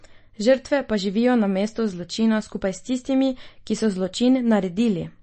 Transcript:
Žrtve pa živijo na mesto zločina skupaj s tistimi, ki so zločin naredili.